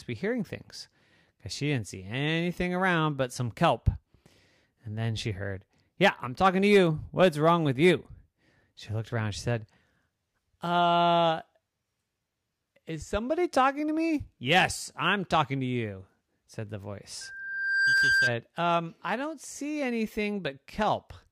be hearing things. Because she didn't see anything around but some kelp. And then she heard, Yeah, I'm talking to you. What's wrong with you? She looked around. She said, uh, is somebody talking to me? Yes, I'm talking to you, said the voice. And she said, um, I don't see anything but kelp.